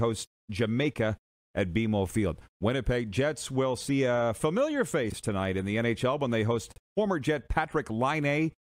host Jamaica at BMO Field. Winnipeg Jets will see a familiar face tonight in the NHL when they host former Jet Patrick Laine